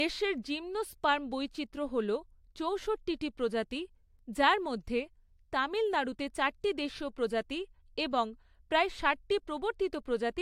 দেশের জিমনোস্পার্ম বৈচিত্র্য হল চৌষট্টিটি প্রজাতি, যার মধ্যে তামিলনাড়ুতে চারটি দেশীয় প্রজাতি এবং প্রায় ষাটটি প্রবর্তিত প্রজাতি